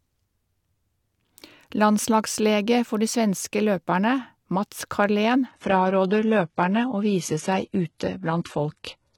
Landslagslege for de svenske løperne, Mats Carlén, fraråder løperne å vise seg ute blant folk.